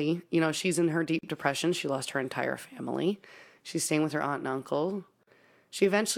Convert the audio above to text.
you know, she's in her deep depression. She lost her entire family. She's staying with her aunt and uncle. She eventually